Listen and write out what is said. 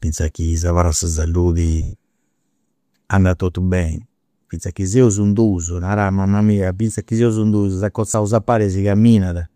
finzas chi s'abarrat sa saludi, andat totu beni, finzas chi seus in dus, narat mama mia, finzas chi seus in dus s'acozaus a pari e si caminat.